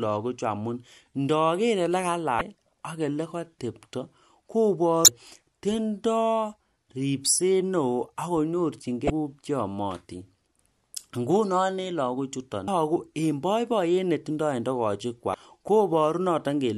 lagoochu amun ndageer olekailaktagei ak olekatepto kobooru tendoi riibset neo akonyorchingei tuguk cheamatin. ngunon elagoochuton kotoku en baibaiyet netindoi en togochekwai koboru noton kele